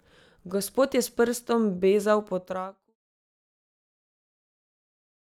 Gospod je s prstom bezal po traku in se mrščil pečatom.